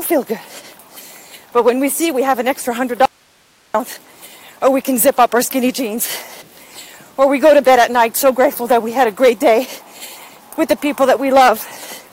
feel good. But when we see we have an extra hundred account, or we can zip up our skinny jeans, or we go to bed at night so grateful that we had a great day with the people that we love.